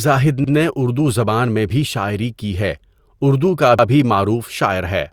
زاہد نے اردو زبان میں بھی شاعری کی ہے اردو کا بھی معروف شاعر ہے.